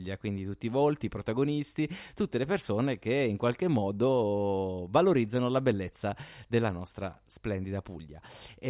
quindi tutti i volti, i protagonisti, tutte le persone che in qualche modo valorizzano la bellezza della nostra splendida Puglia.